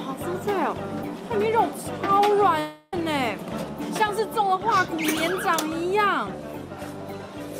好酥脆哦，它的肉超软嫩哎，像是中了化骨绵掌一样，